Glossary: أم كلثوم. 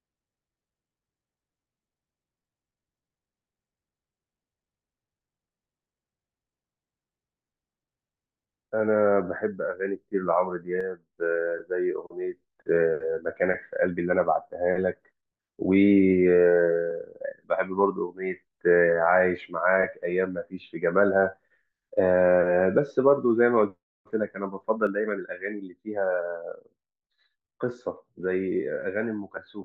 أنا بحب أغاني كتير لعمرو دياب آه، زي أغنية آه، مكانك في قلبي اللي أنا بعتها لك وبحب برضو أغنية آه، عايش معاك أيام ما فيش في جمالها آه، بس برضو زي ما قلت لك أنا بفضل دايما الأغاني اللي فيها قصه زي اغاني ام كلثوم